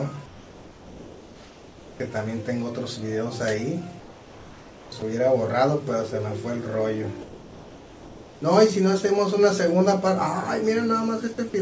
Es que también tengo otros videos ahí. Los hubiera borrado, pero se me fue el rollo. No, y si no hacemos una segunda parte. Ay, mira nada más este